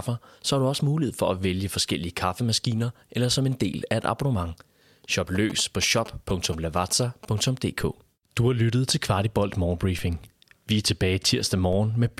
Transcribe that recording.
så har du også mulighed for at vælge forskellige kaffemaskiner eller som en del af et abonnement. Shop løs på shop.lavazza.dk Du har lyttet til Kvartibolt Morgenbriefing. Vi er tilbage tirsdag morgen med